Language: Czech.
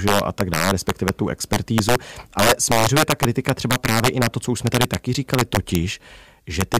že jo, a tak dále, respektive tu expertízu, ale směřuje ta kritika třeba právě i na to, co už jsme tady taky říkali, totiž, že ty